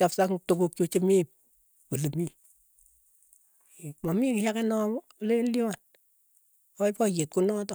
kapisa eng' tukuk chuu che mii ole mii, ma mii kiy ake ne a leen lyoon, paipayeet konotok.